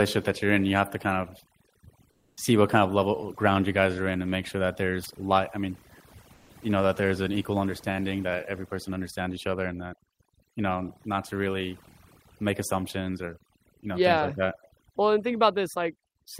relationship that you're in, you have to kind of see what kind of level ground you guys are in and make sure that there's light. I mean, you know, that there's an equal understanding that every person understands each other and that, you know, not to really make assumptions or, you know, yeah. things like that. Well, and think about this like,